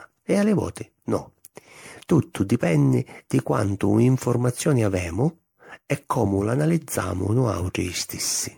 e a li voti no. Tuttu dipenni di quantu informazioni avemu e comu l'analizzamu nuàutri stissi.